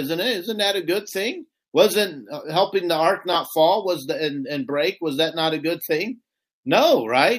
isn't it? Isn't that a good thing? Wasn't uh, helping the ark not fall was the, and, and break was that not a good thing? No, right?